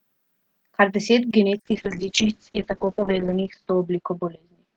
Kar deset genetskih različic je tako povezanih s to obliko bolezni.